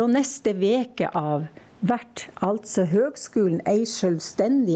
neste veke av vert altså høgskulen ei sjølvstendig